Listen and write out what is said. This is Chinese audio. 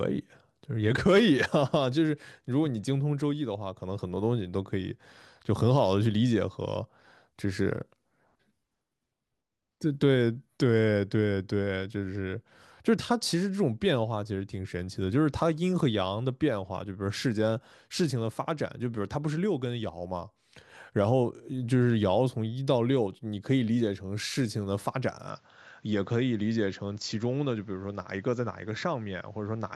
以，就是也可以啊，就是如果你精通周易的话，可能很多东西你都可以就很好的去理解和，就是对对对对对，就是就是它其实这种变化其实挺神奇的，就是它阴和阳的变化，就比如世间事情的发展，就比如它不是六根爻吗？然后呃就是爻从一到六，你可以理解成事情的发展，也可以理解成其中的，就比如说哪一个在哪一个上面，或者说哪